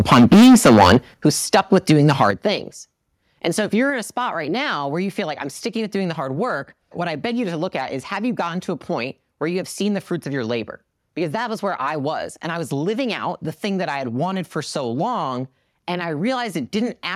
upon being someone who stuck with doing the hard things. And so if you're in a spot right now where you feel like I'm sticking with doing the hard work, what I beg you to look at is have you gotten to a point where you have seen the fruits of your labor? Because that was where I was. And I was living out the thing that I had wanted for so long. And I realized it didn't